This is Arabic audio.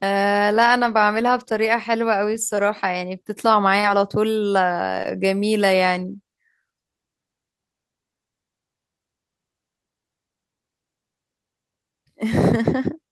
آه لا انا بعملها بطريقة حلوة قوي الصراحة يعني بتطلع معايا على طول آه، جميلة يعني